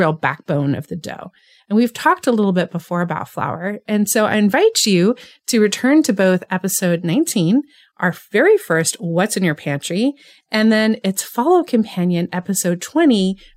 real backbone of the dough. And we've talked a little bit before about flour. And so I invite you to return to both episode 19 our very first What's in Your Pantry, and then its follow companion, episode 20,